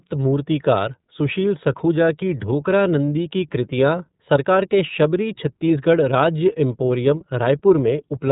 मूर्तिकार सुशील सखुजा की ढोकरा नंदी की कृतियाँ सरकार के शबरी छत्तीसगढ़ राज्य एम्पोरियम, रायपुर में उपलब्ध